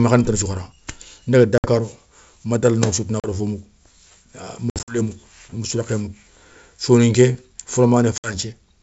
ma khan tana sou khara. Ndaga dakarou ma dala no surtou na wolofo mougou, ma foulé mougou, ma sourakhé mougou, soninké folomané franthié